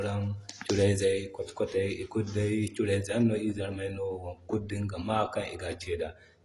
sauran kurayzey, koti kotey ikulu day kureyze iri Zarma no wo kulu dinga maa kan iga Kee da.